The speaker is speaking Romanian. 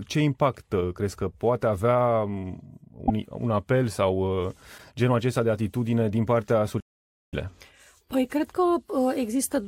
ce impact uh, crezi că poate avea um, un, un apel sau genul acesta de atitudine din partea societății civile? Păi cred că uh, există